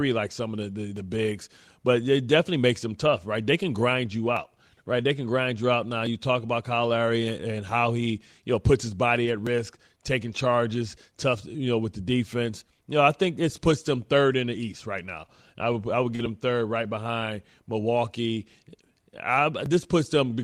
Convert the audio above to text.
like some of the, the, the bigs but it definitely makes them tough, right? They can grind you out, right? They can grind you out. Now you talk about Kyle Lowry and, and how he you know puts his body at risk, taking charges, tough you know with the defense. You know, I think this puts them third in the East right now. I would I would get them third, right behind Milwaukee. I, this puts them